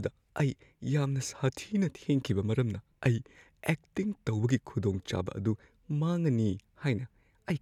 ꯑꯩ ꯌꯥꯝꯅ ꯁꯥꯊꯤꯅ ꯊꯦꯡꯈꯤꯕ ꯃꯔꯝꯅ ꯑꯩ ꯑꯦꯛꯇꯤꯡ ꯇꯧꯕꯒꯤ ꯈꯨꯗꯣꯡꯆꯥꯕ ꯑꯗꯨ ꯃꯥꯡꯉꯅꯤ ꯍꯥꯏꯅ ꯑꯩ